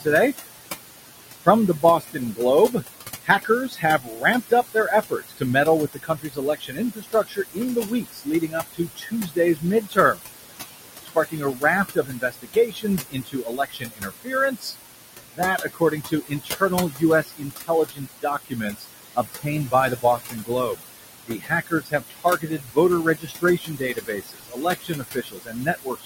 today from the Boston Globe. Hackers have ramped up their efforts to meddle with the country's election infrastructure in the weeks leading up to Tuesday's midterms, sparking a raft of investigations into election interference. That, according to internal U.S. intelligence documents obtained by the Boston Globe, the hackers have targeted voter registration databases, election officials, and networks